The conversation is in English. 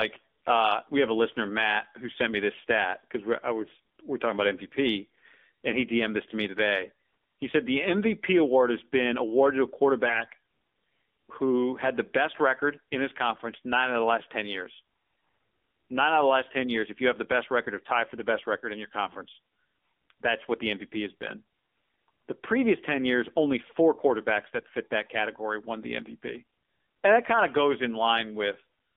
Like uh, we have a listener, Matt, who sent me this stat because I was we're talking about MVP, and he DM'd this to me today. He said the MVP award has been awarded to a quarterback who had the best record in his conference nine out of the last ten years. Nine out of the last ten years, if you have the best record or tie for the best record in your conference, that's what the MVP has been. The previous ten years, only four quarterbacks that fit that category won the MVP, and that kind of goes in line with